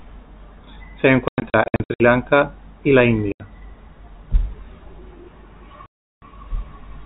Se encuentra en Sri Lanka y la India.